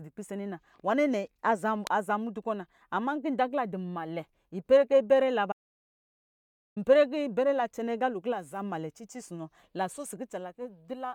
adu pisɛ nɛ na wanɛnɛ aza aza mudu kɔ na ama nkɔ da dumalɛ ipɛrɛ kɔ bɛrɛ la ba ipɛrɛ kɔ bɛrɛ la acanɛ aqa ko kɔ lazanmalɛ cici ɔsɔ nɔ la sho si kutsa le kɔ dila